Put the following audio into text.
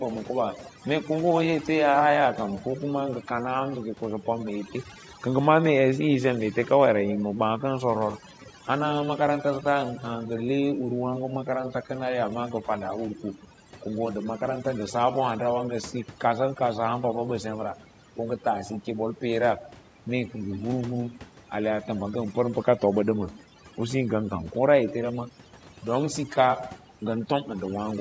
ban kobaaba mee ko nga hoo ete kanso yaa haya ko kuma nga kana hansa ae ko nga pare ma eten ka nga ma’a mee kuma edsyi se mete kawai ray i ma bai kan sorsor hans makarants sats ngan kaa nga le wurwaago makaranta kan ai amma nga lasa wuko nga hoo nda makavanta nda sabo handara baa sa kadsas hanba semra nga tas sik ke boi peera mee hurhur ale a tamba ngan pai baka tabbi dam usiyo nga kang koora etera ma don sika don sika nganton ma don sika don sika nga n ton nda waago